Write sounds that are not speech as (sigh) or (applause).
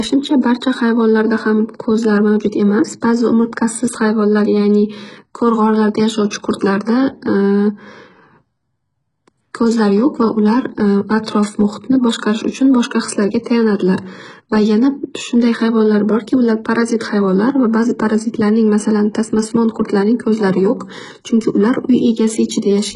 o'ylashimcha barcha hayvonlarda ham ko'zlar mavjud emas. Ba'zi umurtqasiz hayvonlar, ya'ni ko'r g'orlarda yashovchi qurtlarda (hesitation) ko'zlar yo'q va ular atrof muhitni boshqarish uchun boshqa hislarga tayanadilar. Va yana shunday hayvonlar borki, ular parazit hayvonlar va ba'zi parazit hayvonlarning, masalan, tasmasimon qurtlarning ko'zlari yo'q chunki ular uy egasi ichida